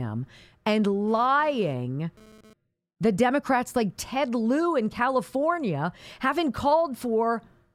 him and lying. The Democrats, like Ted Lieu in California, haven't called for